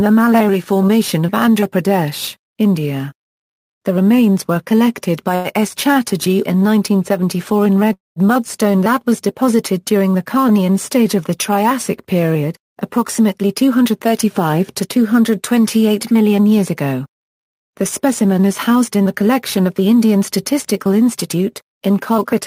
the Maleri Formation of Andhra Pradesh, India. The remains were collected by S. Chatterjee in 1974 in red mudstone that was deposited during the Carnian stage of the Triassic period, approximately 235 to 228 million years ago. The specimen is housed in the collection of the Indian Statistical Institute, in Kolkata,